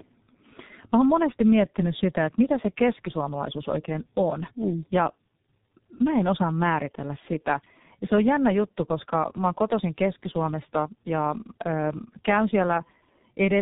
Mä oon monesti miettinyt sitä, että mitä se keskisuomalaisuus oikein on. Mm. Ja mä en osaa määritellä sitä. Ja se on jännä juttu, koska mä oon kotoisin Keski-Suomesta ja ö, käyn siellä